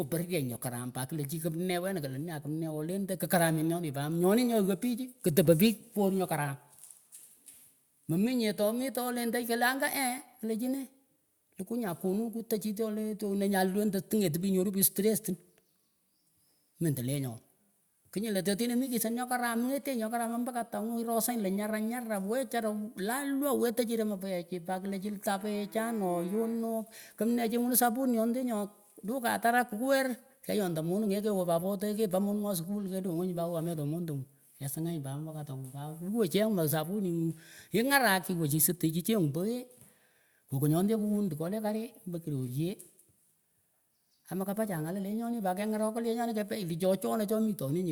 ngoh peryenyih nyoh karam pat kleh chih kimneeh wenah wenah kelaneh aah kimneeh ooh lendah kikaramit nyonih pat nyonih nyoh yiah pich ktapah pich korr nyoh karam mominyeh toh mitonlendah kalangah eeh kalechih nee likuh nyah konuh kutachih tyohleh tyonoh nyalendah tingetin pich nyorun pich stressti mengdah lenyon knyull atih tiniah mih kisan nyohkaram ngetenyih nyoh karam ombo karanguh irosanyih leh nyarah nyarah wecharah lawah wetechih ranah poughechi pat klah chi itan poughechan ooh yonoh kmneeh chengunah sapunyondenyoh duka atarah kuwer keyondah moningh eehkewah kahmetoh mondanguh kesinganyih pat mbo katanguh pat iwah chengh sapunihngun ingarak iwechih ichengun pougheh kokonuondenguh kuwon tkohleh karii mbo kiroryeh amah kapachah ngalah lenyonih pat kehngorokah lenyonih kepay lechochanah chomitonih